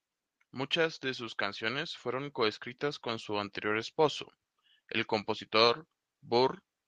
Muchas de sus canciones fueron co-escritas con su anterior esposo, el compositor Burt